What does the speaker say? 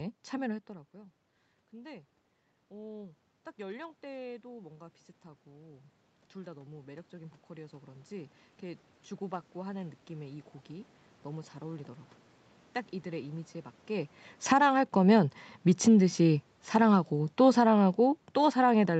참여를 했더라고요. 근데 어, 딱 연령대도 뭔가 비슷하고 둘 다 너무 매력적인 보컬이어서 그런지 이렇게 주고받고 하는 느낌의 이 곡이 너무 잘 어울리더라고요. 딱 이들의 이미지에 맞게 사랑할 거면 미친 듯이 사랑하고 또 사랑하고 또 사랑해달라는